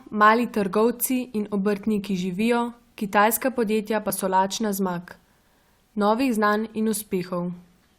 mali trgovci in obrtniki živijo, kitajska podjetja pa so lačna zmag, novih znanj in uspehov.